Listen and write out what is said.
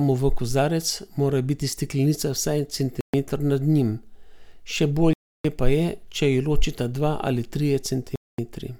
v kozarec, mora biti steklenica vsaj centimeter nad njim, še bolje pa je, če ju ločita dva ali trije centimetri.